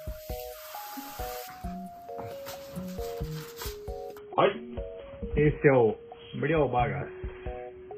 はい esse é o Briel Bagas